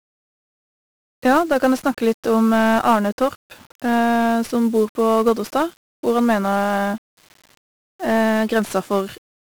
Ja, da kan jeg snakke litt om Arne Torp, som bor på Goderstad, hvor han mener grensa for